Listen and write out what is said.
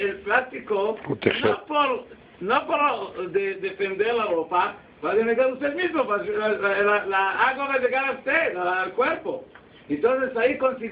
plástico no por, de, defender la ropa, a defender usted mismo, la, la, agua va a llegar a usted, al cuerpo. Entonces ahí considera